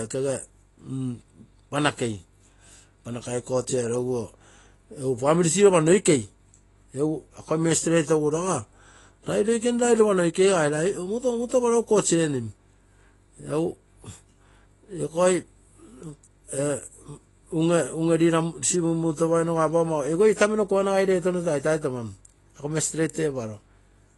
okege panakei family tree ogo lopa noikei egu akoi magistrate aguro ago rai roikene lopa noikeigai rai omoto aparonno court eenim egu ikoi unge leadership mumuropaino aparo mau ege itamino kuanaigai ree tono taitai toman ako magistrate teparo